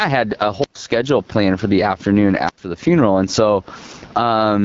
I had a whole schedule planned for the afternoon after the funeral. And so um,